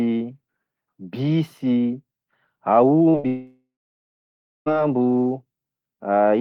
bisy, aomby, lambo,